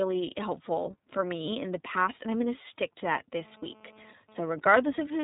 really helpful for me in the past, and I'm gonna stick to that this week. So regardless of who's